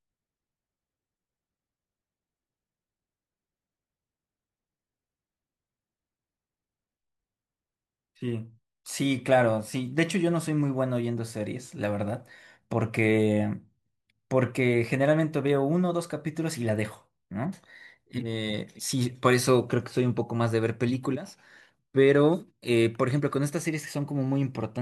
Sí. Sí, claro, sí. De hecho, yo no soy muy bueno oyendo series, la verdad, porque porque generalmente veo uno o dos capítulos y la dejo, ¿no? Eh, sí, por eso creo que soy un poco más de ver películas, pero, eh, por ejemplo, con estas series que son como muy importantes,